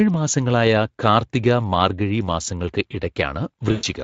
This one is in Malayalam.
മാസങ്ങളായ കാർത്തിക മാർഗ്ഗഴി മാസങ്ങൾക്ക് ഇടക്കാണ് വൃശ്ചികം.